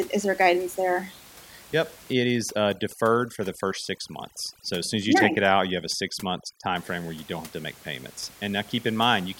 Is there guidance there? Yep, it is uh, deferred for the first six months. So as soon as you nice. take it out, you have a six month time frame where you don't have to make payments. And now keep in mind, you